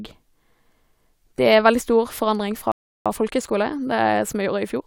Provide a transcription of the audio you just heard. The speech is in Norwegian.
det er veldig stor forandring fra folkehøgskole, der jeg som jeg gjorde i fjor.